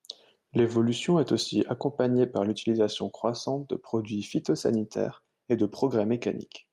L'évolution est aussi accompagnée par l'utilisation croissante de produits phytosanitaires et de progrès mécaniques.